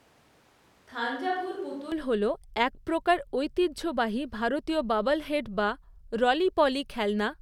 থাঞ্জাভুর পুতুল হল এক প্রকার ঐতিহ্যবাহী ভারতীয় ববলহেড বা রলি পলি খেলনা,